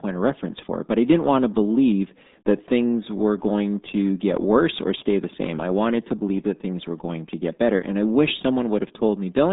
point of reference for it. But I didn't want to believe that things were going to get worse or stay the same. I wanted to believe that things were going to get better. And I wish someone would have told me, Dylan,